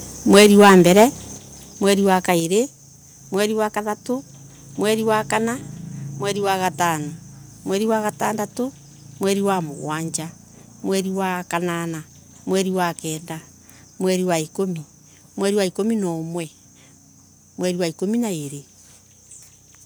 Mweli wa mbele, mweli wa kairi, mweli wa kathatu, mweli wa kana, mweli wa gatano, mweli wa gatandatu, mweli wa mugwanja, mweli wa kanana, mweli waikumi mweli ikumi na umwe, mweli wa ikumi na iri.